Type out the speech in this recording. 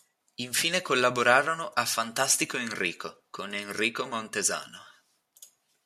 Infine collaborano a "Fantastico Enrico" con Enrico Montesano.